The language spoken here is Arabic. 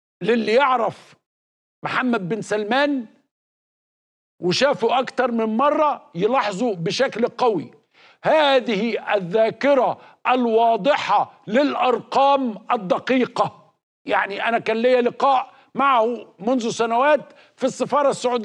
للي يعرف محمد بن سلمان وشافه أكثر من مرة يلاحظوا بشكل قوي هذه الذاكرة الواضحه للارقام الدقيقه يعني انا كان لي لقاء معه منذ سنوات في السفاره السعوديه